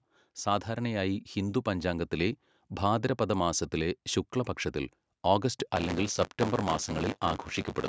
സാധാരണയായി ഹിന്ദു പഞ്ചാംഗത്തിലെ ഭാദ്രപദ മാസത്തിലെ ശുക്ല പക്ഷത്തിൽ, ഓഗസ്റ്റ് അല്ലെങ്കിൽ സെപ്തംബർ മാസങ്ങളിൽ ആഘോഷിക്കപ്പെടുന്നു.